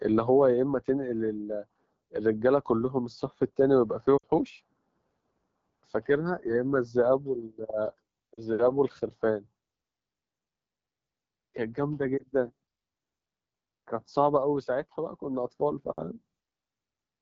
اللي هو يا إما تنقل ال- الرجالة كلهم الصف التاني ويبقى فيه وحوش فاكرها يا إما الذئاب وال... الذئاب والخرفان كانت جامدة جدا كانت صعبة أوي ساعتها بقى كنا أطفال فاهم